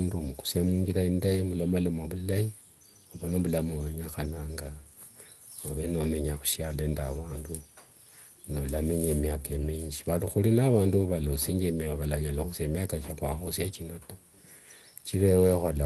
okusia munthira indai mulomamalona vilai, ovo ni vulamu vwenyekhananga, ove niwamenya khusialo nende avandu. nolamanya emiaka minji. Valikhu, khuli navandu valalosinjia, valanyala khwosia miaka chia khwakhosia ta. Sichire ewe wekhola